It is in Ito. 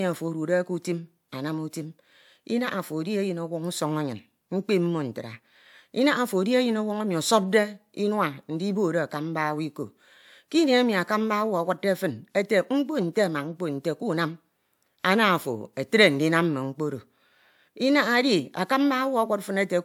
oro edude ke utim anam utim inaha ofo edi eyinọwọñ usoñ anyini mkpep mmo ntra, inaha ofo edi eyin ọnwọñ emi osọpde inua ndiboro akamba owu iko. Ke imi emi akamba owu awudde fin ete mkpo nte nss mkpo nte kunam. ana ofo etre ndinam mme mkpo oro. Inaha edi akamba awud fin ete